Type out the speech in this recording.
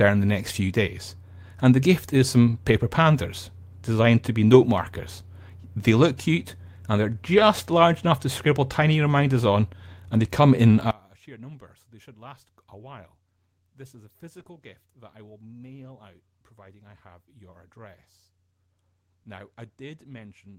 there in the next few days. And the gift is some paper panders, designed to be note markers. They look cute, and they're just large enough to scribble tiny reminders on, and they come in a sheer number, so they should last a while. This is a physical gift that I will mail out, providing I have your address. Now, I did mention some